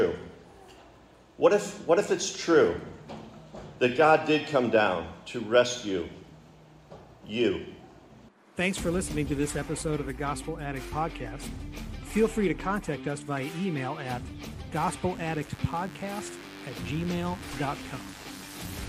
What if, what if it's true that God did come down to rescue you? Thanks for listening to this episode of the Gospel Addict Podcast. Feel free to contact us via email at gospeladdictpodcast at gmail.com.